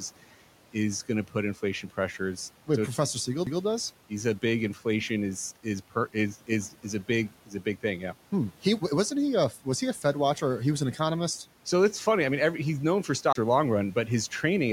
is is going to put inflation pressures. Wait, so Professor Siegel does? He's a big inflation is is per, is is is a big is a big thing. Yeah. Hmm. He wasn't he a was he a Fed watcher? He was an economist. So it's funny. I mean, every, he's known for stocks for long run, but his training